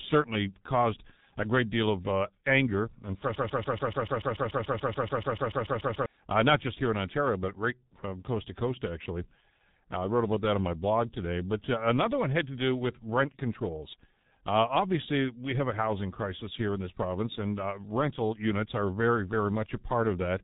certainly caused a great deal of uh, anger and frustration not just here in Ontario, but right from coast to coast, actually. I wrote about that on my blog today. But another one had to do with rent controls. Uh, obviously, we have a housing crisis here in this province, and uh, rental units are very, very much a part of that.